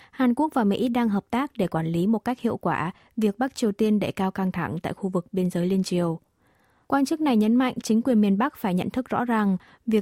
Hàn Quốc và Mỹ đang hợp tác để quản lý một cách hiệu quả việc Bắc Triều Tiên đẩy cao căng thẳng tại khu vực biên giới liên triều. Quan chức này nhấn mạnh chính quyền miền Bắc phải nhận thức rõ rằng việc